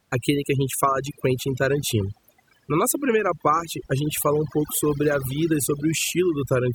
aquele que a gente fala de Quentin Tarantino. Na nossa primeira parte, a gente falou um pouco sobre a vida e sobre o estilo do Tarantino,